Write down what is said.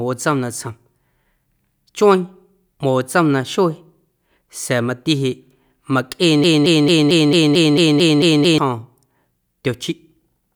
mawatso natsjom chueeⁿ mawatsom naxuee sa̱a̱ mati jeꞌ mꞌaⁿcꞌeeñe nntyjo̱o̱ⁿ tyochiꞌ.